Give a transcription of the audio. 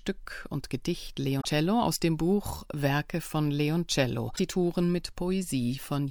Musikstück und Gedicht Leoncello aus dem Buch Werke von Leoncello, Partituren mit Poesie von